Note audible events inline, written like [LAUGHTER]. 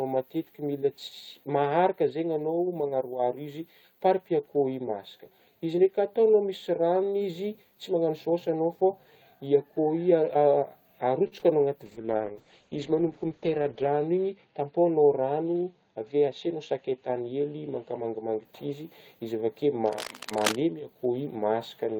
matetika mila tsisy maharaka zegny anao manaroharo izy parapy akôhô io masaka, izy ndraiky ataognao misy ranogny izy tsy managno saosy ianao fô, io akôho io [HESITATION] arotsakagnao anaty vilagny ,izy manomboka mitera-drano igny tapoanao rano, avy eo asianao sakay tany hely maka mangimangitry izy, izy avy eo koa ma-malemy akôho io masaka